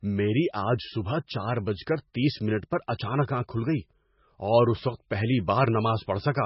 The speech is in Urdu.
میری آج صبح چار بج کر تیس منٹ پر اچانک آنکھ کھل گئی اور اس وقت پہلی بار نماز پڑھ سکا۔